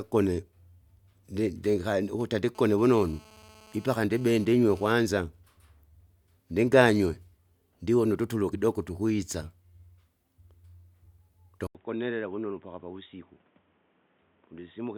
ndikagone, ndi- ndihai ndi ukuta andikone vunonu, ipaka ndibendi inyo kwanza, ndinganywe, ndiwona ututulo kidoko tukwisa, twakugonelela vunonu mpaka pavusiku, pundisimuke